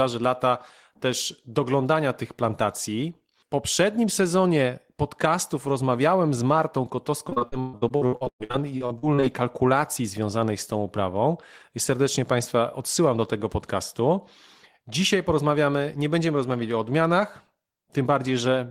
lata też doglądania tych plantacji. W poprzednim sezonie podcastów rozmawiałem z Martą Kotowską na temat doboru odmian i ogólnej kalkulacji związanej z tą uprawą i serdecznie Państwa odsyłam do tego podcastu. Dzisiaj porozmawiamy, nie będziemy rozmawiali o odmianach, tym bardziej, że